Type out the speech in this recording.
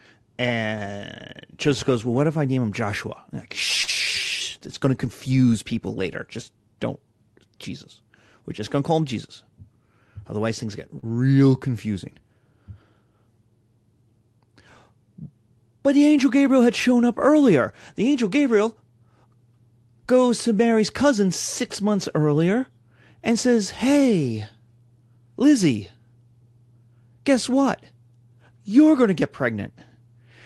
And Joseph goes, Well, what if I name him Joshua? I'm like, shh, it's going to confuse people later. Just don't. Jesus. We're just going to call him Jesus. Otherwise, things get real confusing. But the angel Gabriel had shown up earlier. The angel Gabriel goes to Mary's cousin six months earlier and says, Hey, Lizzie, guess what? You're going to get pregnant.